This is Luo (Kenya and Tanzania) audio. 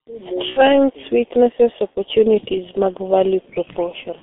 Strengths, weaknesses, opportunities mag value proposition.